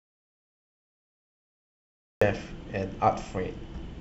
Chef and Art Friend